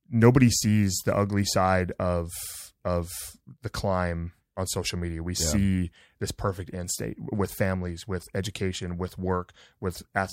nobody sees the ugly side of of the climb on social media. We yeah. see this perfect end state with families, with education, with work, with